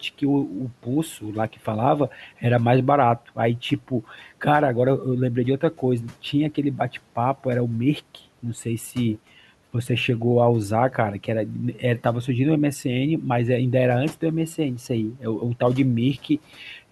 que o, o pulso lá que falava era mais barato. Aí, tipo, cara, agora eu eu lembrei de outra coisa. Tinha aquele bate-papo, era o Mirk, não sei se. Você chegou a usar, cara, que era, era tava surgindo o MSN, mas é, ainda era antes do MSN, isso aí. É o, o tal de Mirk